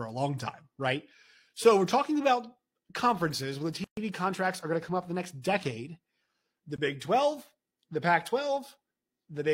a long time, right? So we're talking about conferences where the TV contracts are going to come up the next decade. The Big 12, the Pac 12, the